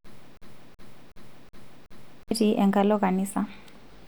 netii enkalo kanisa